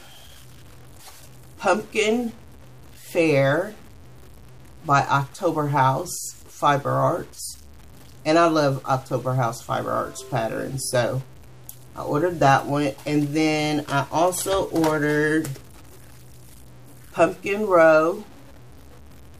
Pumpkin Fair by October House Fiber Arts. And I love October House Fiber Arts patterns, so I ordered that one. And then I also ordered Pumpkin Row